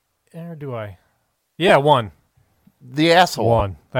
Or do I? Yeah, one, The asshole. one.